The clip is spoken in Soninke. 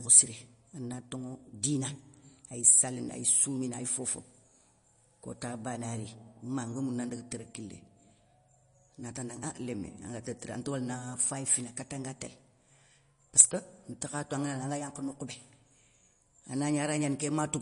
mokho siré, ana tonŋwo dina, ay salini ay soumini. ay fofo, kota bané ari ma nŋa moula na ndaga téré kilé, nata ndanŋa ah lémé, anga télé téré kilé anti wala na fay fina katan nga télé, passkeu ntakha tou angana daga anga yankhana nokhou bé, anagni araygnana nké matougounéy